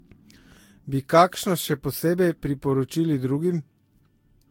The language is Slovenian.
Bi kakšno še posebej priporočili drugim?